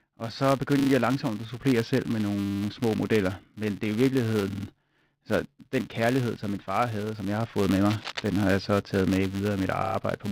Og så begyndte jeg langsomt at supplere selv med nogle små modeller, men det er i virkeligheden, så altså, den kærlighed, som min far havde, som jeg har fået med mig, den har jeg så taget med videre i mit arbejde på